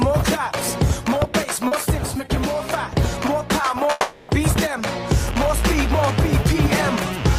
more claps. More bass, more steps, making more fat. More power, more beats, them. More speed, more BPM.